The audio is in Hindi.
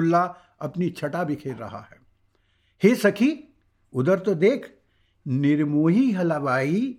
अपनी छटा बिखेर रहा है हे सखी उधर तो देख निर्मोही हलवाई